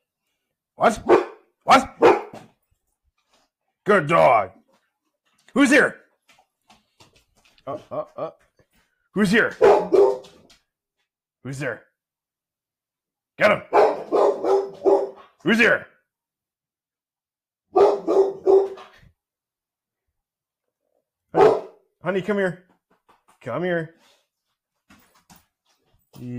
What? What? Good dog. Who's here? Uh, uh, uh. Who's here? Who's there? Get him. Who's here? honey, honey, come here. Come here.